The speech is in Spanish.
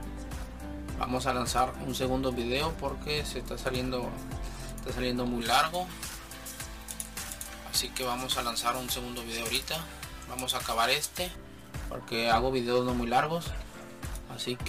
vamos a lanzar un segundo video porque se está saliendo está saliendo muy largo así que vamos a lanzar un segundo video ahorita vamos a acabar este porque hago videos no muy largos así